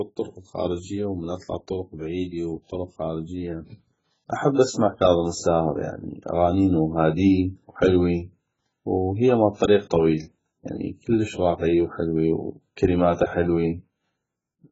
بالطرق الخارجية أو من اطلع طرق بعيدي من اطلع طرق خارجية احب اسمع كاظم الساهر يعني اغانينو هادي وحلوي وهيه مال طريق طويل يعني كلش راقي وحلوي وكلماته حلوي